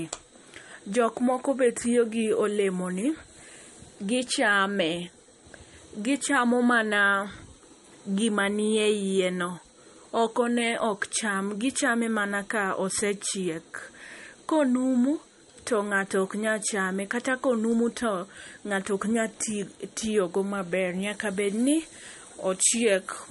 Jok moko be tiyo gi olemo ni gichame gichamo mana gima nie iye no oko ne ok cham , gichame mana ka osechiek konumu to ng'ato ok nya chame kata konumu to ngato ok nya ti tiyo go maber nyaka bed ni ochiek